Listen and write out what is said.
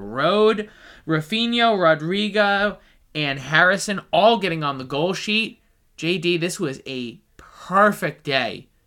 road. Raphinha, Rodrigo, and Harrison all getting on the goal sheet. JD, this was a perfect day